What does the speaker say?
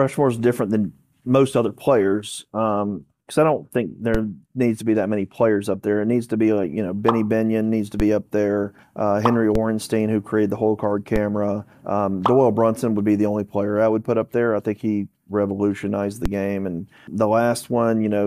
Rushmore is different than most other players because um, I don't think there needs to be that many players up there. It needs to be like you know Benny Binion needs to be up there, uh, Henry Orenstein who created the hole card camera. Um, Doyle Brunson would be the only player I would put up there. I think he revolutionized the game. And the last one, you know,